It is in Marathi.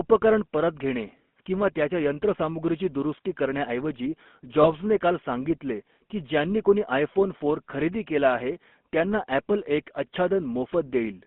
उपकरण परत घेणे किंवा त्याच्या यंत्रसामुग्रीची दुरुस्ती करण्याऐवजी जॉब्जने काल सांगितले की ज्यांनी कोणी आयफोन फोर खरेदी केला आहे त्यांना ॲपल एक आच्छादन मोफत देईल.